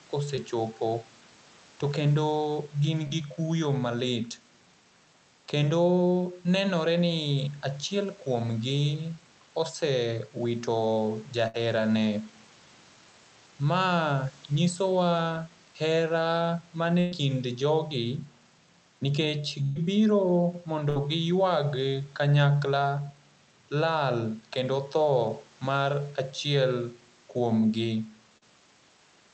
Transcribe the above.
kosechopo to kendo gin gi kuyo malit kendo nenore ni achiel kuomgi osewito jaherane. Ma ng'isowa hera manekind jogi nikech gibiro mondo giywag kanyakla lal kendo tho mar achiel kuomgi.